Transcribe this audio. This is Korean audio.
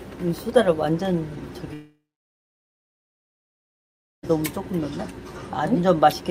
음, 소다를 완전 저기 너무 조금 넣나? 완전 응? 맛있게